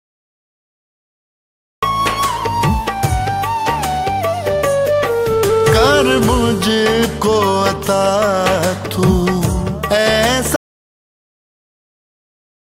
कर मुझको अता तू ऐसा